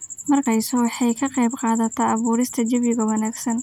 Marka shaqeyso, waxay ka qaybqaadataa abuurista jawi wanaagsan.